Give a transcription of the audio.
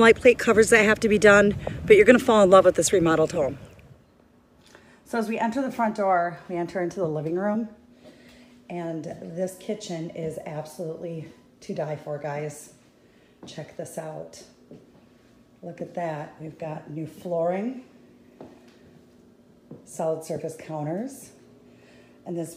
light plate covers that have to be done, but you're gonna fall in love with this remodeled home. So as we enter the front door, we enter into the living room. And this kitchen is absolutely to die for, guys. Check this out. Look at that. We've got new flooring, solid surface counters, and this